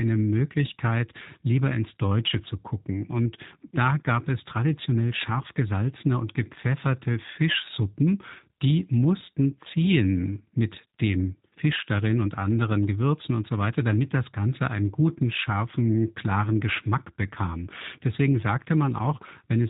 Möglichkeit, lieber ins Deutsche zu gucken. Und da gab es traditionell scharf gesalzene und gepfefferte Fischsuppen, die mussten ziehen mit dem Fisch darin und anderen Gewürzen und so weiter, damit das Ganze einen guten, scharfen, klaren Geschmack bekam. Deswegen sagte man auch, wenn es